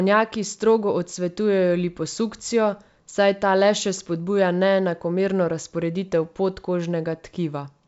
Strokovnjaki strogo odsvetujejo liposukcijo, saj ta le še spodbuja neenakomerno razporeditev podkožnega tkiva.